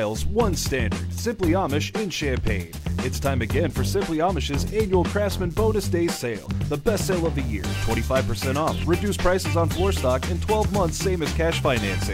one standard. Simply Amish in Champaign. It's time again for Simply Amish's annual Craftsman Bonus Day sale, the best sale of the year. 25% off, reduced prices on floor stock, and 12 months same as cash financing.